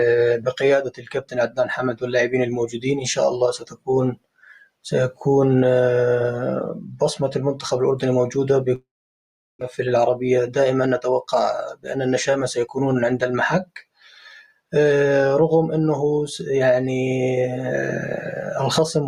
بقيادة الكابتن عدنان حمد واللاعبين الموجودين إن شاء الله ستكون سيكون آه، بصمة المنتخب الأردني موجودة بكل المحافل العربية دائما نتوقع بأن النشامة سيكونون عند المحك آه، رغم أنه يعني آه، الخصم